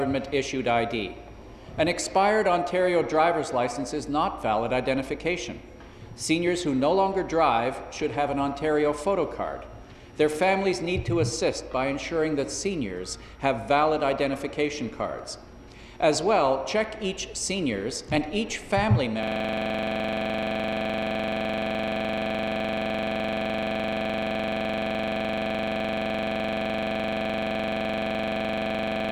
government-issued ID. An expired Ontario driver's license is not valid identification. Seniors who no longer drive should have an Ontario photo card. Their families need to assist by ensuring that seniors have valid identification cards. As well, check each senior's and each family member's or,